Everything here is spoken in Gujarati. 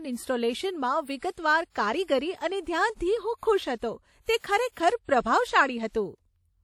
ઇન્સ્ટોલેશનમાં વિગતવાર કારીગરી અને ધ્યાનથી હું ખુશ હતો. તે ખરેખર પ્રભાવશાળી હતું.